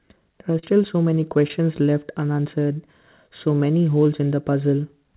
there are still so many questions left unanswered so many holes in the puzzle